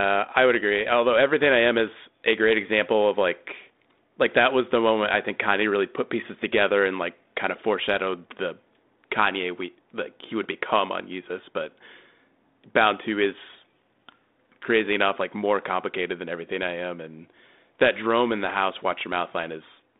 uh, I would agree. Although everything I am is a great example of like, like that was the moment I think Kanye really put pieces together and like kind of foreshadowed the Kanye we like he would become on Yeezus. But Bound Two is crazy enough, like more complicated than everything I am, and that Jerome in the house, watch your mouth line is